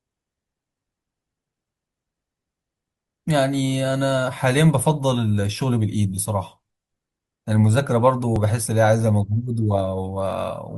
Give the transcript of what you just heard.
يعني أنا حاليا بفضل الشغل بالإيد بصراحة المذاكرة برضو بحس إن هي عايزة مجهود و... و...